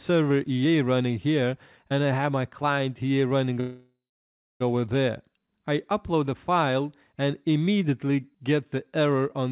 server EA running here and I have my client EA running over there. I upload the file and immediately get the error on